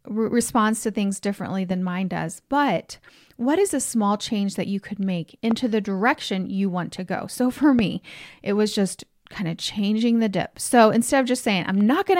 re- responds to things differently than mine does. But what is a small change that you could make into the direction you want to go? So for me, it was just kind of changing the dip. So instead of just saying, I'm not going